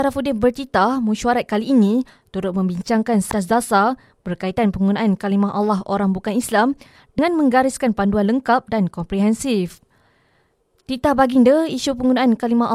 Syarafuddin bertitah mesyuarat kali ini turut membincangkan kertas dasar berkaitan penggunaan kalimah Allah orang bukan Islam dengan menggariskan panduan lengkap dan komprehensif. Tita Baginda, isu penggunaan kalimah